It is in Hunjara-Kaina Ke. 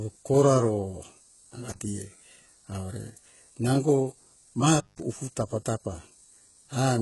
koraro angatie awore nango mahat ufu tapa tapa